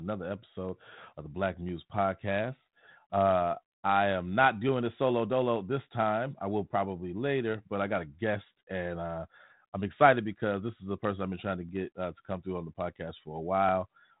another episode of the Black Muse Podcast. Uh, I am not doing a solo dolo this time. I will probably later, but I got a guest, and uh, I'm excited because this is a person I've been trying to get uh, to come through on the podcast for a while.